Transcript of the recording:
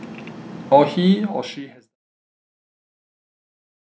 all he or she has done is fallen a step back